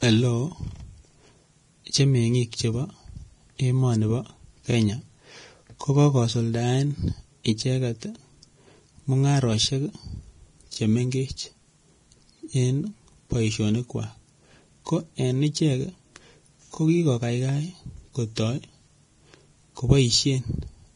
ele oo che meng'ik chebo emoni bo Kenya ko kogosuldaen icheget mung'arosiek che mengech en boisionik kwak. Ko en ichek ko kigokaikai kotoiy koboisien